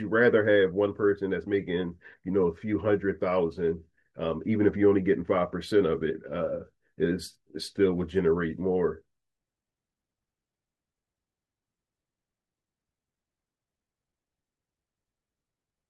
you rather have one person that's making, you know, a few hundred thousand, um, even if you're only getting 5% of it, uh, is still would generate more